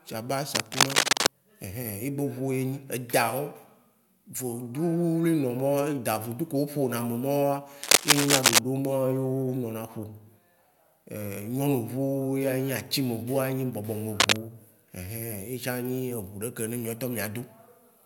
tsaba sakuma ehĩ ye be ʋu ye nyi. Edãwo vodzu wliwlimawo ye nyi dã vodzu kewo ƒona me mawoa ye nyina ɖoɖoŋ ma ye o nɔna ƒo. Nyɔnuʋu wo ya nyi atsimɛʋu a nyi bɔbɔmeʋu ɛhĩ, etsã nyi eʋu ɖe keye mia ŋtɔ mia do.